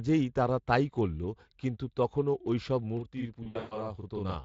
কাজেই তারা তাই করল, কিন্তু তখনও ঐসব মূর্তির পূজা করা হ’ত না